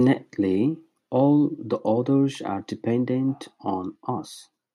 Fortunately, all the others are dependent on us.